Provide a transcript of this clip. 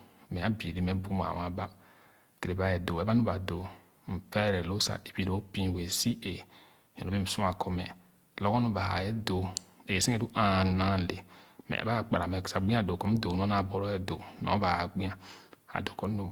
a büra bu kere ba doo ɛrɛ ba nu ba doo fɛɛrɛloo sa. Ibiloo fü bẽẽ si ee nyone bee na sua kɔ mɛ lorgor mu bae doo e senken lu aanu naale m aba e kpara mɛ sa doo kɔ m doo nu a naa borloo e doo nia ba ãã gbia